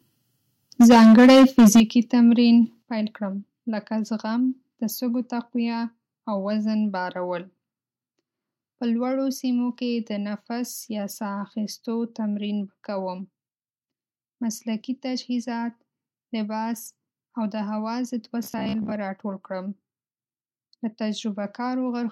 ځانګړی فزیکي تمرین پيل کړم، لکه زغم، د سږو تقویه او وزن بارول. په لوړو سیمو کې د نفس یا ساه اخیستو تمرین به کوم. مسلکي تجهیزات، لباس، او د هوا ضد وسایل به راټول کړم. له تجربه‌کارو